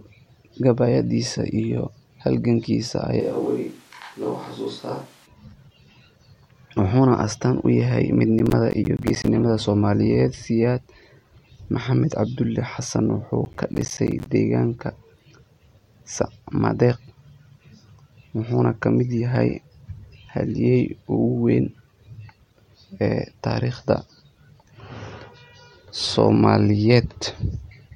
Gabayadiisa iyo halgankiisa ayaa weli lagu xasuustaa, wuxuuna astaan u yahay midnimada iyo geesinimada Soomaaliyeed. Sayid Maxamed Cabdulle Xasan wuxuu ku dhashay deegaanka Sacmadeeq, wuxuuna ka mid yahay halyeeyada ugu weyn ee taariikhda Soomaaliya.